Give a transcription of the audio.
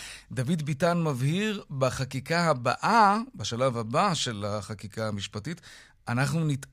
דוד ביטן מבהיר, בחקיקה הבאה, בשלב הבא של החקיקה המשפטית, אנחנו